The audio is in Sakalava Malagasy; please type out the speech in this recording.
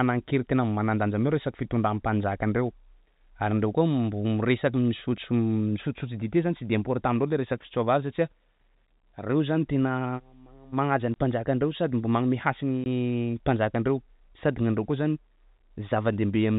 manankery tena manan-danja sady fitondram-panjakan'ireo ary reo ko misotsosotso dite tsy de important amindreo le resaky reo zany tena manaja ny panjakandreo sady mbo magnome hasigny panjakandreo sady nandreo koa zany zava-dehibe